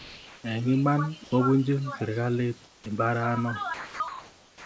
Eng iman kopunchin sirikalit imbare no